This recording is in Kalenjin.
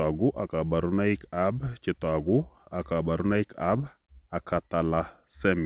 chetogu ak kaborunoik ab chetogu ak kaborunoik ab Acatalasemia?